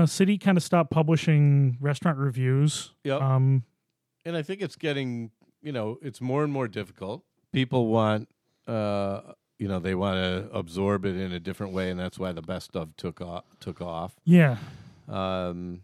uh, City kind of stopped publishing restaurant reviews. Yep. Um, and I think it's getting, you know, it's more and more difficult. People want, uh, you know, they want to absorb it in a different way, and that's why the best stuff took off. Took off. Yeah. Um,